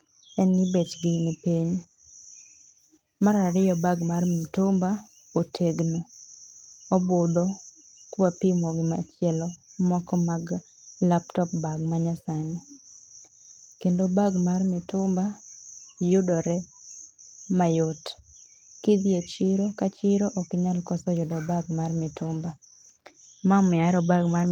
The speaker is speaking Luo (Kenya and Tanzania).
en ni bechgi ni piny. Mar ariyo bag mar mitumba otegno, obidho ka wapimo gi machielo moko mag laptop bag moko ma nyasani kendo bag mar mitumba yudore mayot. Kidhi e chiro ka chiro ok inyal koso yudo bag mar mitumba[c],ema omiyo ahero bag mar